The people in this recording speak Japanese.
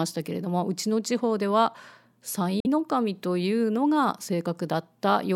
したけれどもうちの地方ではサインの神というのが正確だったよ